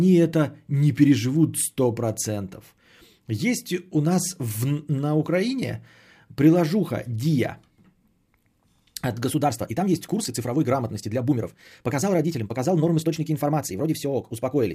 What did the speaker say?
они это не переживут 100%. Есть у нас в, на Украине приложуха ДИА от государства, и там есть курсы цифровой грамотности для бумеров. Показал родителям, показал норм источники информации, вроде все ок, успокоились.